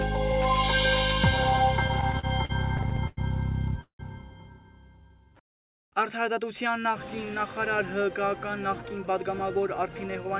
Արդարադատության նախկին նախարար ՀԿ-ական նախկին падգամավոր Արփին